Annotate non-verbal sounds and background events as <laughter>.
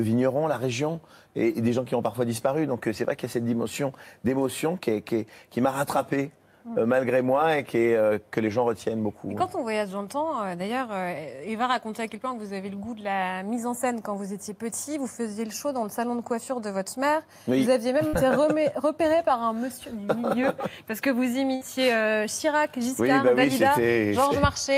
vigneron, la région, et, des gens qui ont parfois disparu. Donc euh, c'est vrai qu'il y a cette dimension d'émotion qui, qui, qui m'a rattrapé euh, malgré moi et euh, que les gens retiennent beaucoup. quand on voyage dans le temps, euh, d'ailleurs, Eva racontait à quel point vous avez le goût de la mise en scène quand vous étiez petit. Vous faisiez le show dans le salon de coiffure de votre mère. Vous aviez même été <laughs> repéré par un monsieur du milieu parce que vous imitiez Chirac, Giscard, bah oui, Georges Marchais.